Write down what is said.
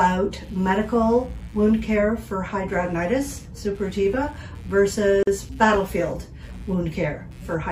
about medical wound care for hidradenitis suppurativa versus battlefield wound care for